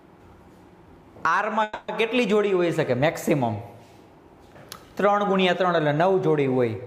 આરમાં કેટલી જોડી હોઈ શકે મેક્સિમમ ત્રણ ગુણ્યા ત્રણ એટલે નવ જોડી